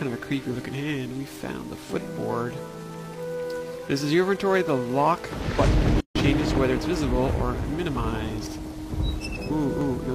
kind of a creepy looking hand. We found the footboard. This is your inventory. The lock button changes whether it's visible or minimized ooh, ooh, no,